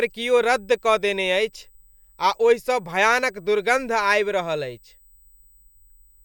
कियो रदद क देने अछि आ ओहिसँ भयानक दुर्गन्ध आबि रहल अछि।